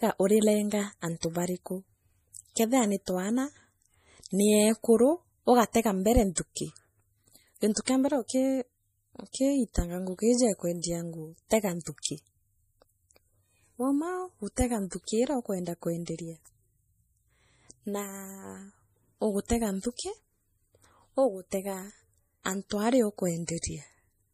ulilenga antu barika kethira nii twana ni ekuru ugatega mbele nthuki gintu kia mbere ukiitaga ngugi iji ee kwendia nguu tega nthuki woomba gutega nthaka iria ukwenderia naa ugutega nthuki ugutega antu aria ukwenderia.